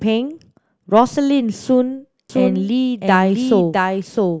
Peng Rosaline Soon and Lee Dai Soh